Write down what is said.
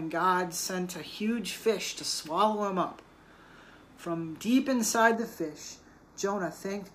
God sent a huge fish to swallow him up. From deep inside the fish, Jonah thanked